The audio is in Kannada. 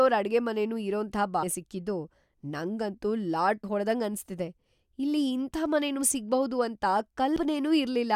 ಅಡ್ಗೆಮನೆನೂ ಇರೋಂಥ ಸಿಕ್ಕಿದ್ದು ನಂಗಂತೂ ಲಾಟ್ರಿ ಹೊಡ್ದಂಗ್‌ ಅನ್ಸ್ತಿದೆ, ಇಲ್ಲಿ ಇಂಥ ಮನೆನೂ ಸಿಗ್ಬಹುದು ಅಂತ ಕಲ್ಪನೆನೂ ಇರ್ಲಿಲ್ಲ.